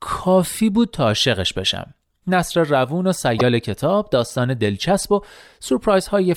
کافی بود تا عاشقش بشم نصر روون و سیال کتاب داستان دلچسب و سورپرایز های